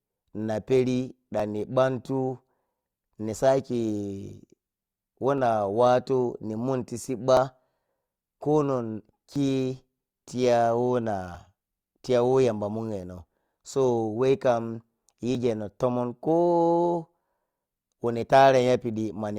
naperi ɗan nibantu ni sake wana wattu ni mun ti sibba konon khi tiya whona tiya who yamba munyeno so whekam yigeno tomon kowani taran yapidi mani